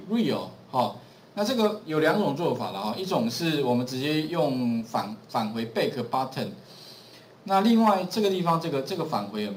r e a l 哈。那这个有两种做法了啊，一种是我们直接用返返回 back button。那另外这个地方这个这个返回有没